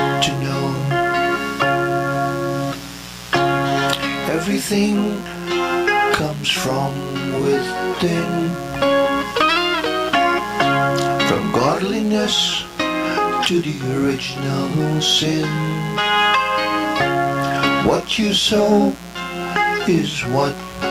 to know. Everything comes from from godliness to the original sin. What you sow is what